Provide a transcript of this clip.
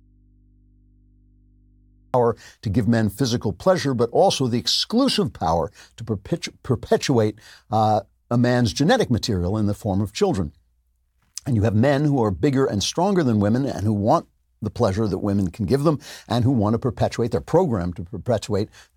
power to give men physical pleasure, but also the exclusive power to perpetu- perpetuate uh, a man's genetic material in the form of children. And you have men who are bigger and stronger than women and who want the pleasure that women can give them and who want to perpetuate their program to perpetuate